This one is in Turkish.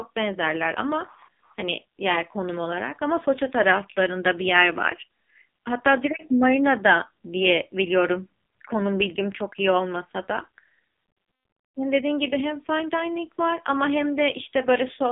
çok benzerler ama hani yer konum olarak ama Foça taraflarında bir yer var. Hatta direkt Marina'da diye biliyorum. Konum bilgim çok iyi olmasa da. Hem dediğin gibi hem fine dining var ama hem de işte böyle soft